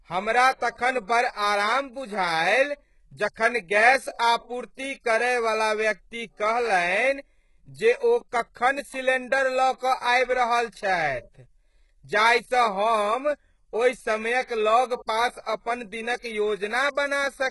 हमरा तखन बड़ आराम बुझायल जखन गैस आपूर्ति करैवला व्यक्ति कहलनि जे ओ कखन सिलेंडर लऽ कऽ आबि रहल छथि, जाहिसँ हम ओहि समयक लगपास अपन दिनक योजना बना